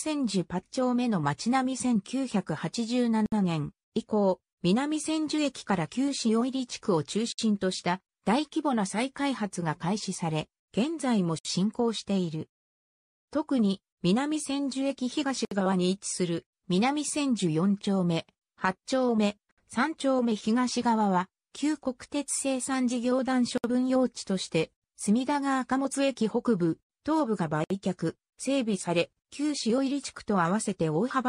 千住八丁目の町並み1987年以降、南千住駅から旧市用入地区を中心とした大規模な再開発が開始され、現在も進行している。特に南千住駅東側に位置する南千住4丁目、8丁目、3丁目東側は旧国鉄生産事業団処分用地として隅田川貨物駅北部、東部が売却、整備され、旧塩入地区と合わせて大幅